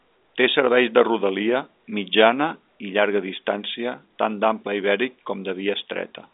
Té serveis de rodalia, mitjana i llarga distància tant d'ample ibèric com de via estreta.